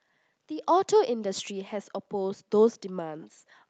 the auto industry has opposed those demands